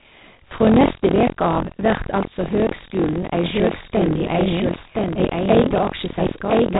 Frå neste veke av vert altså høgskulen ei sjølvstendig eining, eit eige aksjeselskap